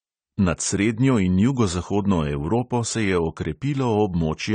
Nad srednjo in jugozahodno evropo se je okrepilo območje